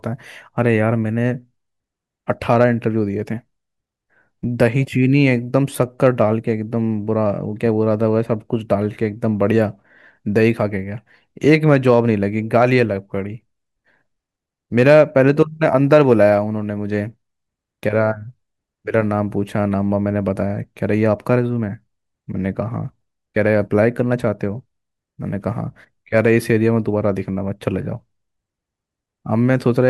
है अरे यार मैंने अट्ठारह इंटरव्यू दिए थे दही चीनी एकदम शक्कर डाल के एकदम बुरा वो क्या बुरा था वह सब कुछ डाल के एकदम बढ़िया दही खा के गया एक में जॉब नहीं लगी गालियाँ लग पड़ी मेरा पहले तो उन्होंने अंदर बुलाया उन्होंने मुझे कह रहा मेरा नाम पूछा नाम वाम मैंने बताया कह रहा ये आपका रिज्यूमे है मैंने कहा हाँ कह रहे अप्लाई करना चाहते हो मैंने कहा कह रहा है इस एरिया में दोबारा दिखना मत चले जाओ अब मैं सोच रहा